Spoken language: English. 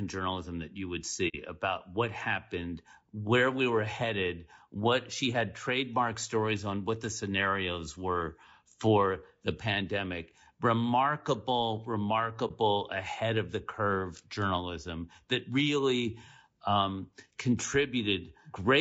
journalism that you would see about what happened, where we were headed, what she had trademark stories on what the scenarios were for the pandemic. Remarkable, remarkable ahead of the curve journalism that really um, contributed